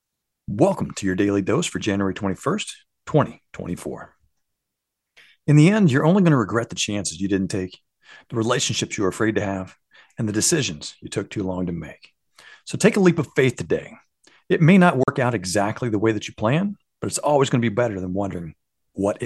Welcome to your daily dose for January 21st, 2024. In the end, you're only going to regret the chances you didn't take, the relationships you were afraid to have, and the decisions you took too long to make. So take a leap of faith today. It may not work out exactly the way that you plan, but it's always going to be better than wondering, what